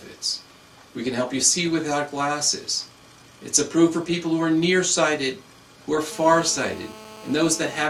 benefits. We can help you see without glasses. It's approved for people who are nearsighted, who are farsighted, and those that have